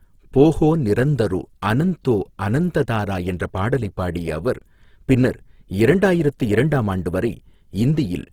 போஹே நிரந்தரோ அனந்தோ ஆனந்ததாரா என்ற பாடலைப் பாடிய அவர், பின்னர் இரண்டாயிரத்து இரண்டாம் ஆண்டு வரை இந்தியில்